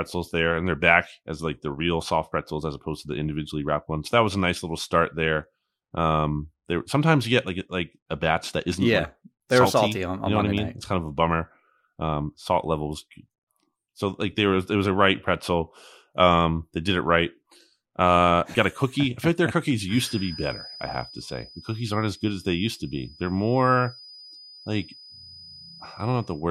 pretzels there, and they're back as like the real soft pretzels as opposed to the individually wrapped ones. So that was a nice little start there. Um, sometimes you get like like a batch that isn't yeah like, they were salty, salty on, on you know Monday I mean? night. It's kind of a bummer. Um, salt levels. So like there was it was a right pretzel. Um, they did it right. Uh, got a cookie. I think their cookies used to be better. I have to say, the cookies aren't as good as they used to be. They're more like I don't know what the word